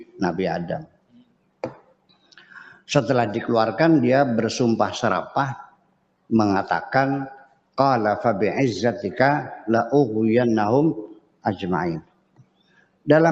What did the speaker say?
Nabi Adam setelah dikeluarkan dia bersumpah serapah mengatakan qala fa bi'izzatika la ughyannahum ajma'in dalam